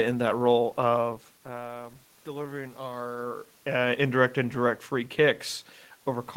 in that role of um, delivering our uh, indirect and direct free kicks over